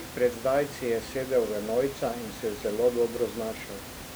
pred zdajci je sedel v enojca in se zelo dobro znašel.